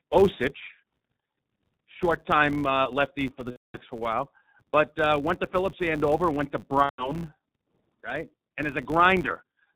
Osich, short time uh, lefty for the for a while, but uh, went to Phillips Andover, went to Brown, right? And as a grinder.